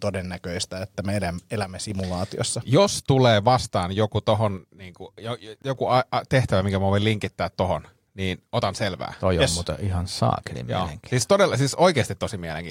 todennäköistä, että me elämme simulaatiossa. Jos tulee vastaan joku, tohon, niin kuin, joku tehtävä, mikä mä voin linkittää tohon, niin otan selvää. Toi yes. on muuten ihan saakelin mielenkiintoinen. Siis todella, siis oikeasti tosi mielenkiintoinen.